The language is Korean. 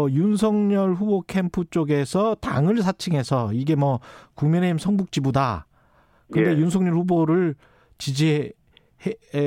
윤석열 후보 캠프 쪽에서 당을 사칭해서 이게 뭐 국민의힘 성북지부다. 근데 예. 윤석열 후보를 지지해 해,